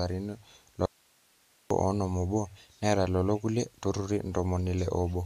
ildakitarini oonom oobo neeta lelo kulie turrurri ntomoni ile oobo